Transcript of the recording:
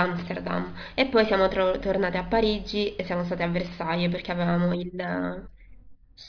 Amsterdam e poi siamo tro- tornate a Parigi e siamo state a Versailles perché avevamo il...